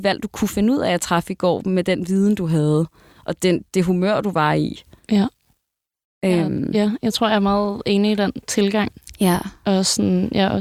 valg, du kunne finde ud af at træffe i går med den viden, du havde, og den, det humør, du var i. Ja. Øhm. Ja, ja, jeg tror, jeg er meget enig i den tilgang. Ja. Og sådan, ja, også